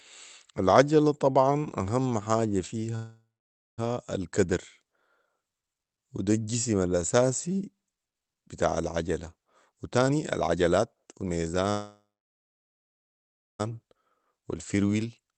العجله طبعا اهم حاجه فيها الكدر وده الجسم الاساسي بتاع العجله وتاني العجلات والميزان والفرول